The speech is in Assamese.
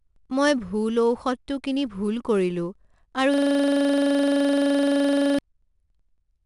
মই ভুল ঔষধটো কিনি ভুল কৰিলো আৰু